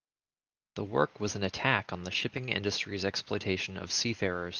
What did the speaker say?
The work was an attack on the shipping industry's exploitation of seafarers.